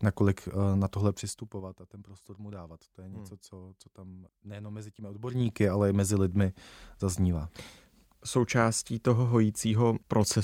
nakolik eh, na tohle přistupovat a ten prostor mu dávat. To je hmm. něco, hmm. co, co tam nejenom mezi těmi odborníky, ale i mezi lidmi zaznívá. Součástí toho hojícího procesu